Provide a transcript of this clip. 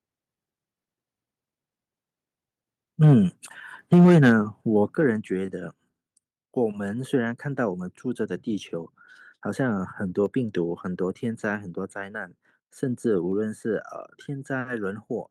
嗯。因为呢，我个人觉得，我们虽然看到我们住着的地球，好像很多病毒、很多天灾、很多灾难，甚至无论是呃天灾人祸